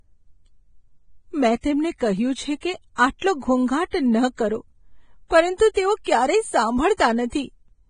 મેં તેમને કહ્યું છે કે આટલો ઘોંઘાટ ન કરો, પરંતુ તેઓ ક્યારેય સાંભળતા નથી.